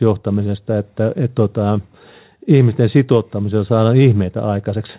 johtamisesta, että, että, tota, että ihmisten sitouttamisella saadaan ihmeitä aikaiseksi.